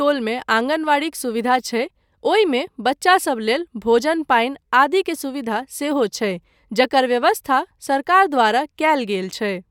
टोलमे आँगनवाड़ीक सुविधा छै, ओहिमे बच्चासब लेल भोजन पानि आदि के सुविधा सेहो छै जकर व्यवस्था सरकार द्वारा कयल गेल छै।